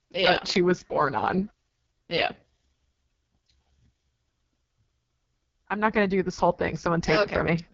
yeah. that she was born on yeah I'm not going to do this whole thing. Someone take okay.